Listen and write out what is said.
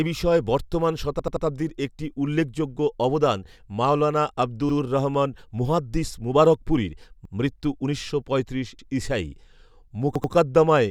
বিষয়ে বর্তমান শতাব্দীর একটি উল্লেখযোগ্য অবদান মাওলানা আবদুর রহমান মুহাদ্দিস মুবারকপুরীর মৃত্যু উনিশশো পঁয়ত্রিশ ঈসায়ী ‘মুকাদ্দামায়ে